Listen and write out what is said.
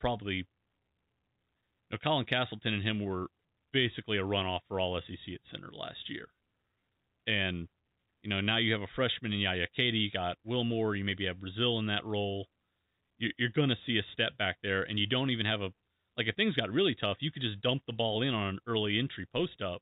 probably, you know, Colin Castleton and him were basically a runoff for all SEC at center last year. And, you know, now you have a freshman in Yaya Keita, you got Wilmore, you maybe have Brazile in that role. You're going to see a step back there, and you don't even have a, like, if things got really tough, you could just dump the ball in on an early entry post up